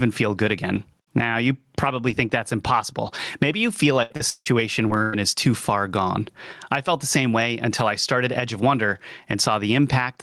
even feel good again. Now, you probably think that's impossible. Maybe you feel like this situation we're in is too far gone. I felt the same way until I started Edge of Wonder and saw the impact